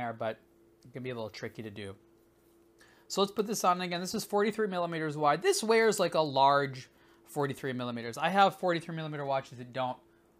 there, but it can be a little tricky to do. So let's put this on again. This is 43 millimeters wide. This wears like a large 43 millimeters. I have 43 millimeter watches that don't,